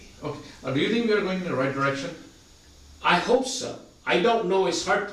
Okay. Uh, do you think we are going in the right direction? I hope so. I don't know. It's hard. To,